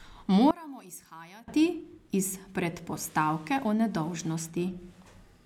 Moramo izhajati iz predpostavke o nedolžnosti.